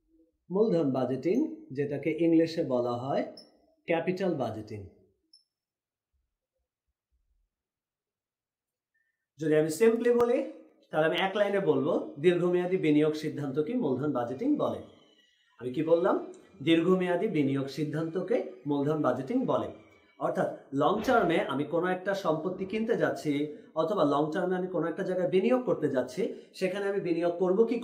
মূলধন বাজেটিং যেটাকে ইংলিশে বলা হয় ক্যাপিটাল বাজেটিং যদি আমি সিম্পলি বলি তাহলে আমি এক লাইনে বলবো দীর্ঘমেয়াদী বিনিয়োগ সিদ্ধান্তকে মূলধন বাজেটিং বলে আমি কি বললাম দীর্ঘমেয়াদী বিনিয়োগ সিদ্ধান্তকে মূলধন বাজেটিং বলে অর্থাৎ লং টার্মে আমি কোনো একটা সম্পত্তি কিনতে যাচ্ছি অথবা লং টার্মে আমি কোনো একটা জায়গায় বিনিয়োগ করতে যাচ্ছি সেখানে আমি বিনিয়োগ করব কি